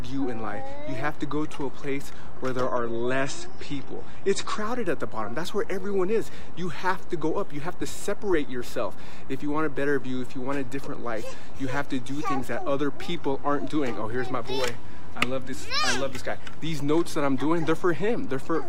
view in life, you have to go to a place where there are less people. It's crowded at the bottom. That's where everyone is. You have to go up. You have to separate yourself. If you want a better view, if you want a different life, you have to do things that other people aren't doing. Oh, here's my boy. I love this. I love this guy. These notes that I'm doing, they're for him. They're for